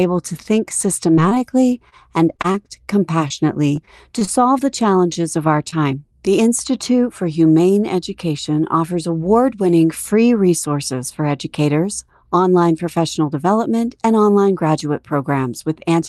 able to think systematically and act compassionately to solve the challenges of our time. The Institute for Humane Education offers award winning free resources for educators, online professional development, and online graduate programs with